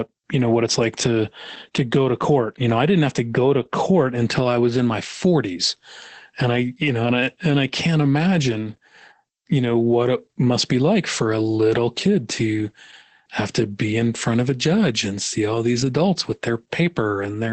you know what it's like to to go to court. You know, I didn't have to go to court until I was in my 40s, and I you know, and I and I can't imagine, you know, what it must be like for a little kid to have to be in front of a judge and see all these adults with their paper and their